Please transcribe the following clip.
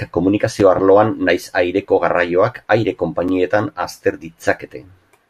komunikazio arloan, nahiz aireko garraioak, aire-konpainietan, azter ditzakete.